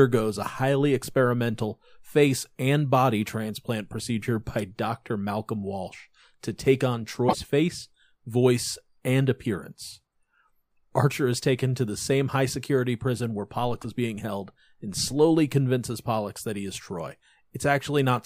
undergoes a highly experimental face and body transplant procedure by Dr. Malcolm Walsh to take on Troy's face, voice, and appearance. Archer is taken to the same high security prison where Pollux is being held and slowly convinces Pollux that he is Troy. It's actually not